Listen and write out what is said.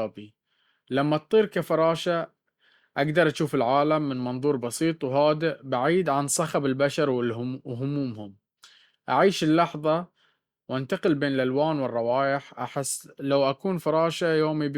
الإيجابي. لما أطير كفراشة، أقدر أشوف العالم من منظور بسيط وهادئ، بعيد عن صخب البشر وهمومهم. أعيش اللحظة وأتنقل بين الألوان والروائح. أحس لو أكون فراشة، يومي